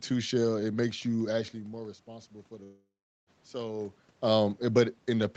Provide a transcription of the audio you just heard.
two shell, it makes you actually more responsible for the So mm-hmm. um, eh, but in the